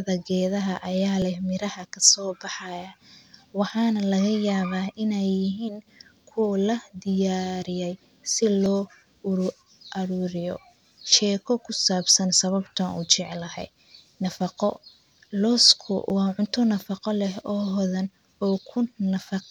geedaha ayaa leh mirahad ka soo baxaya. Waxaana laga yaabahay inay yihiin kuula diyaariyay si loo uru arurayo. Sheeko ku saabsan sababta u jeclahay? Nafaqo. Loosku wacunto nafaqo leh oo hodan oo kun